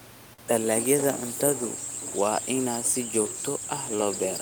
Dalagyada cuntada waa in si joogto ah loo beeraa.